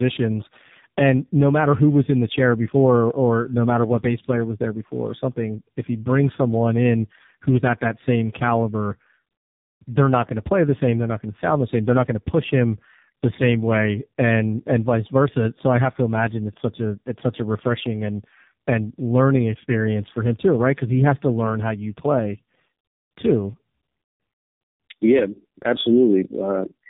musicians. And no matter who was in the chair before, or, or, no matter what bass player was there before, or something, if he brings someone in who's at that same caliber, they're not going to play the same. They're not going to sound the same. They're not going to push him the same way, and and vice versa. So I have to imagine it's such a it's such a refreshing and and learning experience for him too, right? Because he has to learn how you play too. Yeah, absolutely. Uh,